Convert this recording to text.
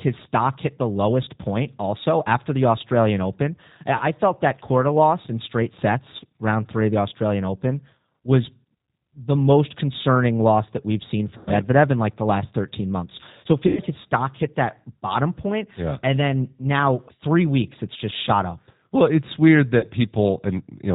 his stock hit the lowest point also after the Australian Open. I felt that quarter loss in straight sets, round three of the Australian Open, was the most concerning loss that we've seen from right. Medvedev in like the last 13 months. So I feel like his stock hit that bottom point, yeah. And then now three weeks, it's just shot up. Well, it's weird that people, and you know,